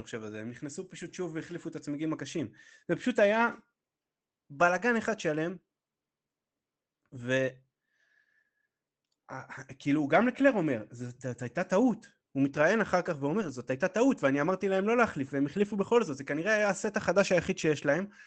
חושב על זה, הם נכנסו פשוט שוב והחליפו את הצמיגים הקשים, זה פשוט היה בלאגן אחד שלם, וכאילו גם לקלר אומר, זאת הייתה טעות, הוא מתראיין אחר כך ואומר זאת הייתה טעות ואני אמרתי להם לא להחליף והם החליפו בכל זאת זה כנראה היה הסט החדש היחיד שיש להם